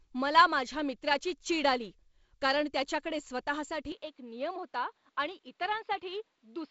मला माझ्या मित्राची चीड आली कारण त्याच्याकडे स्वतःसाठी एक नियम होता आणि इतरांसाठी